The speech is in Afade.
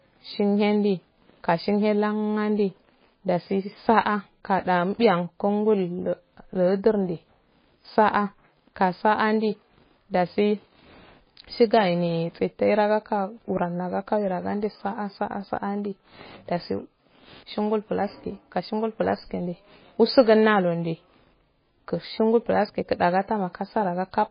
un hendo ka shinehe lan dasi sa'a kadau mbiyan gongul ludurni sa kaasandi dasi shigayende tsitte ragaka wuranagaa dasi shigayende tsitte ragaka luranagaka were gando sa'a sa'a nandi dasi shingol plasye kashingo plasyende usugunno londe kushung ul plasye kidago tamakasa rango kop